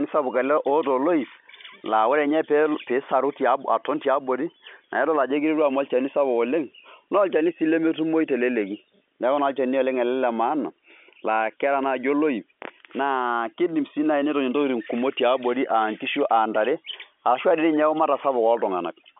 sapuk ele oata oloip laa ore nye piisaru aton tiabori nae idol ajo kiretu amu olchani sapuk oleng' naa olchani sii lemetumoyu te leleki. Neeku naa olchani ele oleng' le maana laa keeta naaji oloip naa kiidim naa sii nai netoni ntokitin kumok tiabori a nkishu, a ntare ashu a tiinye eumata sapuk oltung'anak.